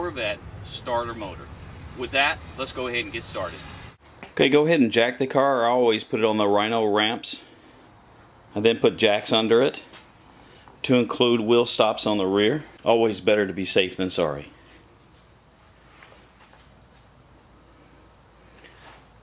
Corvette starter motor. With that, let's go ahead and get started. Okay, go ahead and jack the car. I always put it on the Rhino ramps. I then put jacks under it to include wheel stops on the rear. Always better to be safe than sorry.